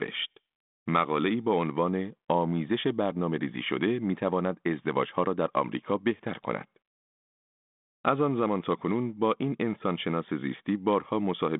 نوشت مقاله ای با عنوان آمیزش برنامه ریزی شده می تواند ازدواج ها را در آمریکا بهتر کند. از آن زمان تا کنون با این انسانشناس زیستی بارها مصاحبه